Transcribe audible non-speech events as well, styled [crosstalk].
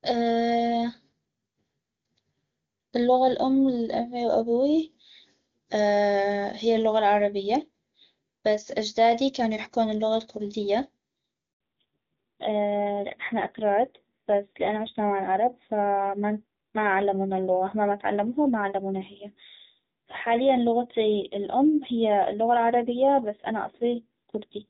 [hesitation] اللغة الام لامي وابوي هي اللغة العربية بس أجدادي كانو يحكون اللغة الكردية احنا اكراد بس لان عشنا مع العرب فما علمونا اللغة ما تعلموها وما علمونا هي حالياً لغتي الام هي اللغة العربية بس انا اصلي كردي